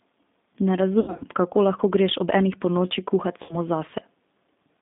Ne razumem, kako lahko greš ob enih ponoči kuhat samo zase?